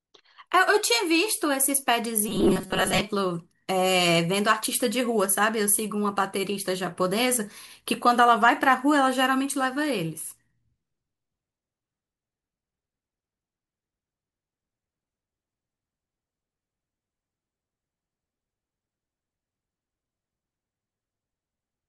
Eu, eu tinha visto esses padzinhos, por exemplo, é, vendo artista de rua, sabe? Eu sigo uma baterista japonesa que quando ela vai pra rua, ela geralmente leva eles.